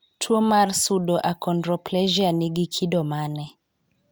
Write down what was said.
Tuo mar Pseudoachondroplasia ni gi kido mane?